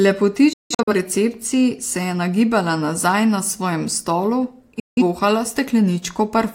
Lepotička v recepciji se je nagibala nazaj na svojem stolu vohala stekleničko